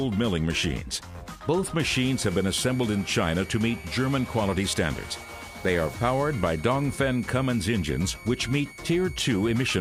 cold milling machines. Both machines have been assembled in China to meet German quality standards. They are powered by Dongfeng Cummins engines which meet Tier 2 emission